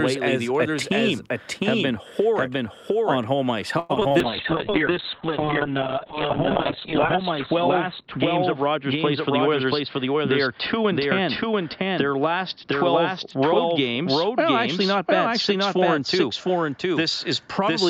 lately. The Oilers, as a team, have been horrid on home ice. How about this split here on uh, you know home ice? Last 12 games at Rogers Place for the Oilers, they are two and 10 their last 12 road games, well, actually not bad, 6 4 and 2. This is probably